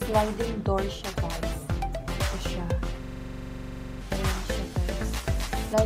Sliding door siya guys. Ito siya. ayan siya guys.